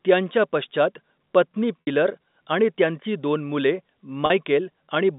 त्यांच्या पश्चात पत्नी पिलर आणि त्यांची दोन मुले मायकेल आणि